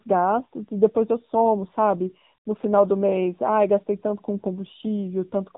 gastos e depois eu somo, sabe? No final do mês, ai, gastei tanto com combustível, tanto com